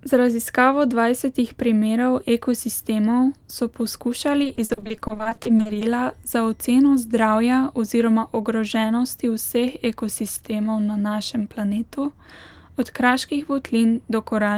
Z raziskavo dvajsetih primerov ekosistemov so poskušali izoblikovati merila za oceno zdravja oziroma ogroženosti vseh ekosistemov na našem planetu, od kraških votlin do koralnih